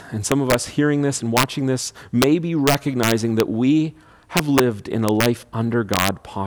and some of us hearing this and watching this, may be recognizing that we have lived in a life under God